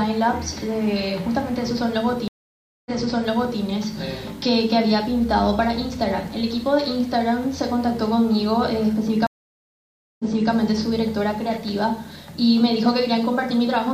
justamente esos son los botines que, había pintado para Instagram. El equipo de Instagram se contactó conmigo, eh, específicamente su directora creativa, y me dijo que querían compartir mi trabajo